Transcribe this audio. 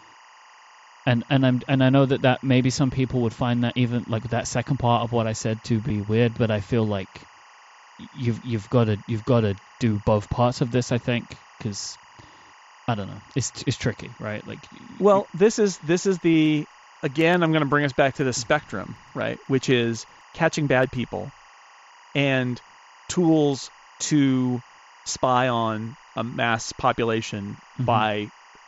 and and I'm and I know that that maybe some people would find that even like that second part of what I said to be weird, but I feel like you've you've got to you've got to do both parts of this. I think because I don't know, it's it's tricky, right? Like, well, you, this is this is the again. I'm going to bring us back to the spectrum, right? Which is catching bad people and tools to spy on a mass population mm-hmm. by